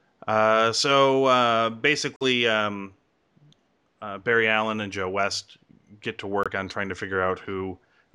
Uh, so uh, basically, um, uh, Barry Allen and Joe West get to work on trying to figure out who